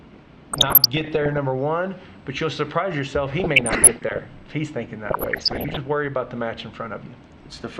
to not get there, number one, but you'll surprise yourself. He may not get there if he's thinking that way. So you just worry about the match in front of you. It's the